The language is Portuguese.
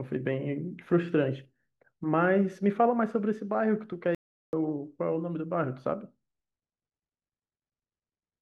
foi bem frustrante. Mas me fala mais sobre esse bairro que tu quer é o, qual é o nome do bairro, tu sabe?